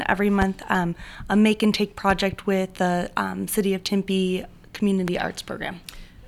every month um, a make and take project with the um, City of Tempe Community Arts Program.